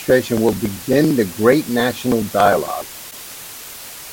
administration will "begin the great national dialogue".